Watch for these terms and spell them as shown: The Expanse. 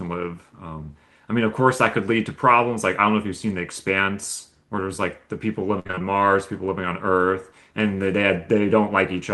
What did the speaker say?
can live. Um, I mean, of course, that could lead to problems. Like, I don't know if you've seen The Expanse, where there's like the people living on Mars, people living on Earth, and they they, they don't like each